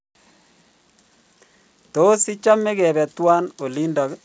tos ichame kebe tuwai olindok